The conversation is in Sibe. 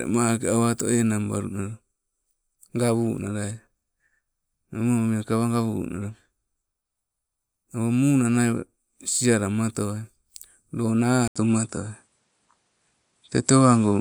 we make awa otoi enang balunna gawunalai, te moniakoke awa gawunala oh muna nai sialama otowai, lona atuma otowai, te tewagoo